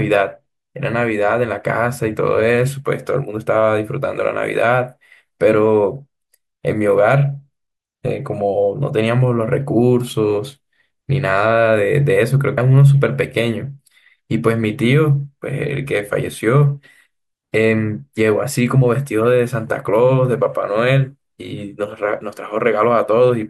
Navidad, era Navidad en la casa y todo eso, pues todo el mundo estaba disfrutando la Navidad, pero en mi hogar eh, como no teníamos los recursos ni nada de, de eso, creo uno súper pequeño. Y pues mi tío, pues el que falleció, em, llegó así como vestido de Santa Claus, de Papá Noel, y nos, ra- nos trajo regalos a todos, y